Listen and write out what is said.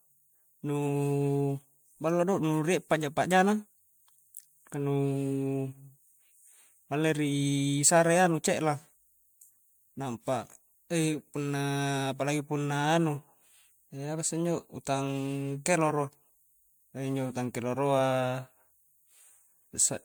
nuu ballo do, nu rie pa'ja-pa'jana ka nuu alle ri sare ce'la nampa eih punna apalagi punna e anu e apa isse injo utang keloro e injo utang keloroa